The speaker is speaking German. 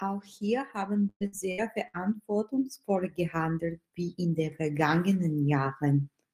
Auch hier haben wir sehr verantwortungsvoll gehandelt wie in den vergangenen Jahren.